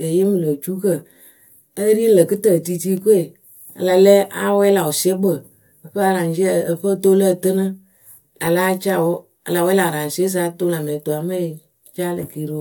e yee mɨ lö ocuukǝ. Ée riini lǝ̈ kɨtǝtiitiikǝ we la lɛɛ áa wɛɛ lä wɨsiɛkpǝ Fɨ araŋzie ǝ fɨ o toolu ǝ tɨnɨ a láa caa oo a la wɛɛ lä araŋsieyǝ sa tʊʊ lä mɛŋwǝ toŋ a mɨ caa lë keeriwǝ